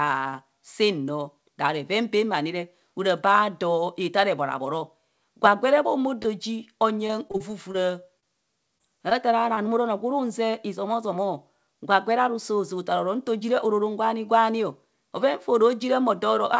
redah senor dat bheven bemani re ora ba dor eta ebhora bhora gwagwere bho omodoji onyen ovu vura atar aro anum oro onor gwo run zep izomo zomo, gwagwere so ze ota oro nto jire ora orom gwani gwani, bhoven fo- ro gire mmo doro